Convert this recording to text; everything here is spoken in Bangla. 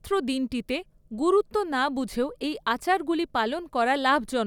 দিনটিতে, গুরুত্ব না বুঝেও এই আচারগুলি পালন করা লাভজনক।